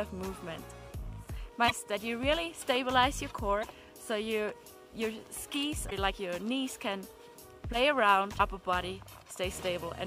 of movement. My is that you really stabilize your core so you, your skis or like your knees can play around upper body stay stable and